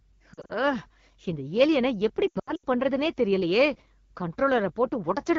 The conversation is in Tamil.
ஹஅ ! இந்த ஏலியன எப்படிக் காலி பண்ணுறதுன்னே தெரியலையே! கன்ட்ரோலரப் போட்டு உடச்சரனும்